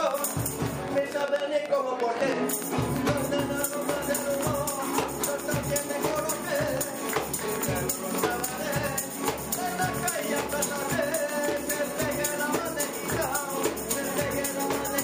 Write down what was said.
me saben ni cómo por qué.